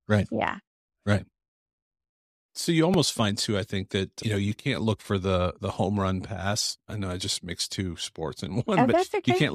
Right. Yeah. Right. So you almost find too, I think that you know you can't look for the the home run pass. I know I just mixed two sports in one, oh, but okay. you can't